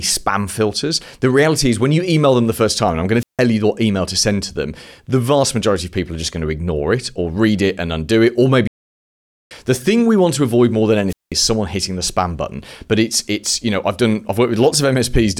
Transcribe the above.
spam filters the reality is when you email them the first time I'm going tell you what email to send to them the vast majority of people are just going to ignore it or read it and undo it or maybe the thing we want to avoid more than anything is someone hitting the spam button but it's it's you know I've done I've worked with lots of MSPs